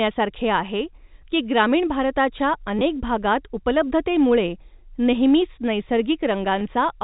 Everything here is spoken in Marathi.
घेण्यासारखे आहे की ग्रामीण भारताच्या अनेक भागात उपलब्धतेमुळे नेहमीच नैसर्गिक रंगांचा